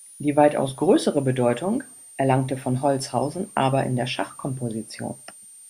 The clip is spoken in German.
Die weitaus größere Bedeutung erlangte von Holzhausen aber in der Schachkomposition.